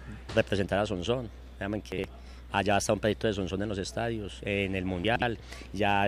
representar a Sonsón. Vean que allá está un proyecto de Sonson en los estadios, en el Mundial, ya,